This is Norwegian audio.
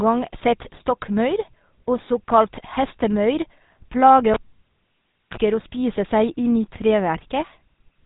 gang sett stokkmaur, også kalt hestemaur, plageånden liker å spise seg inn i treverket?